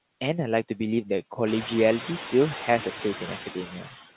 and I'd like to believe that collegiality still has a place in academia